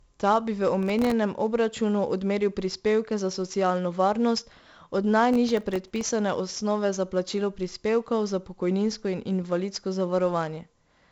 Ta bi v omenjenem obračunu odmeril prispevke za socialno varnost od najnižje predpisane osnove za plačilo prispevkov za pokojninsko in invalidsko zavarovanje.